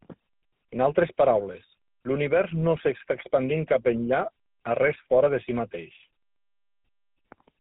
En altres paraules: l'univers no s'està expandint cap enllà a res fora de si mateix.